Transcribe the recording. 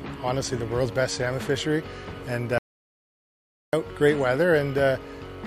honestly the world's best salmon fishery. And turnout, great weather, and uh, it